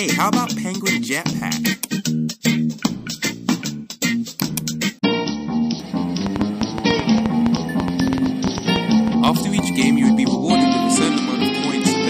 Hey, how about Penguin Jetpack? After each game, you would be